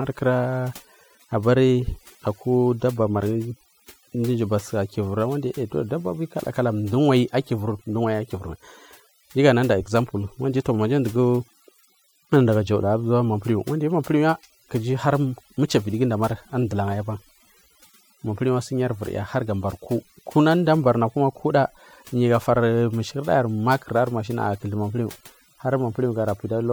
akura aku daba margu du mdu bathuka kwir rad aba kala kala mdu alwai akwi mai giu ga nada example dugu nada ga jauda akura mapilwu wangi mapilwu ya kiji har michavidi gudama har abanku ari dulanga yu mapilwu asi yarvuryu har ga bari ku kuma ku da yuga far mishikurda yar naya ga kithu mapilwu, mapilwu gima pida wagu